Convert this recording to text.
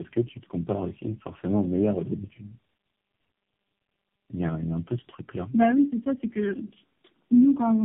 que tu te compares aussi forcément au meilleur au début, tu Il y a, y a, un peu ce truc-là. Bah oui, c'est ça, c'est que nous, quand on